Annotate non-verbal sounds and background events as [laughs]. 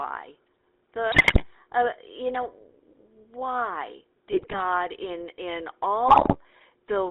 why. The, [laughs] uh, you know, why did God in in all the